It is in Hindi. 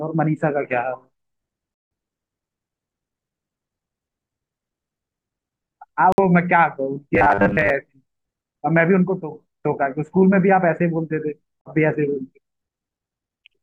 में और मनीषा का क्या हाल है। हाँ वो मैं क्या कहूँ उनकी आदत है ऐसी अब मैं भी उनको टो, टोका कि स्कूल में भी आप ऐसे ही बोलते थे भी ऐसे ही बोलते